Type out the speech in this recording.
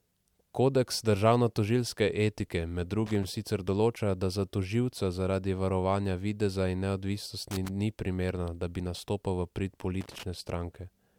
Kodeks državnotožilske etike med drugim sicer določa, da za tožilca zaradi varovanja videza neodvisnosti ni primerno, da bi nastopal v prid politične stranke.